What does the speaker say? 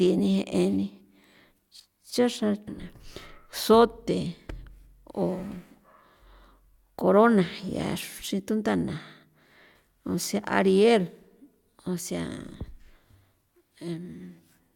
ni eni cha xra zote o corona ya xruchrin tundana o sea ariel osea